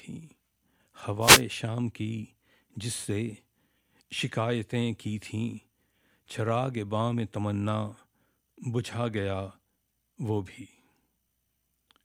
थी हवाए शाम की जिससे शिकायतें की थी छराग बाम तमन्ना बुझा गया वो भी